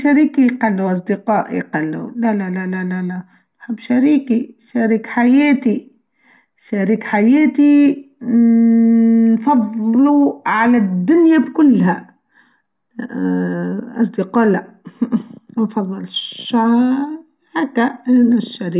شريكي قلو أصدقائي قلو لا لا لا لا أحب شريكي شريك حياتي شريك حياتي ننننننن فظله على الدنيا كلها اااا أصدقاء لا هههه ما نفظلش اااا هاكا إلا شريك